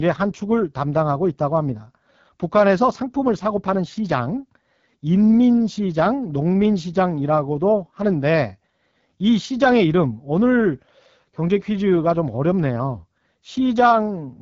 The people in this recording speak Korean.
한 축을 담당하고 있다고 합니다. 북한에서 상품을 사고 파는 시장, 인민시장, 농민시장이라고도 하는데 이 시장의 이름 오늘 경제 퀴즈가 좀 어렵네요. 시장